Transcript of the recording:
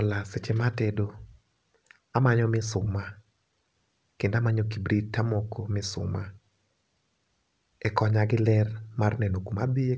olal seche ma atedo amanyo misuma kendo amanyo kibrit tamoko misuma, e konya gi ler mar neno kuma adhiye